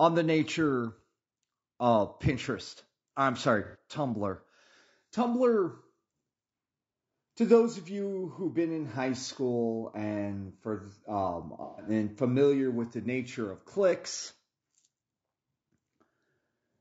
on the nature of Pinterest. I'm sorry, Tumblr. Tumblr, to those of you who've been in high school and for um, and familiar with the nature of clicks